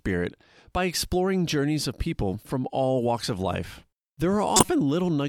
spirit by exploring journeys of people from all walks of life. There are often little nuggets